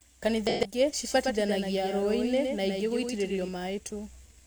Kanitha ingĩ cibatithanagia rũi-inĩ na ingi gũitĩrĩrio mai tu